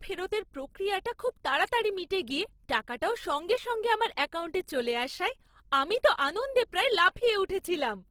ফেরতের প্রক্রিয়াটা খুব তাড়াতাড়ি মিটে গিয়ে টাকাটাও সঙ্গে সঙ্গে আমার অ্যাকাউন্টে চলে আসায় আমি তো আনন্দে প্রায় লাফিয়ে উঠেছিলাম।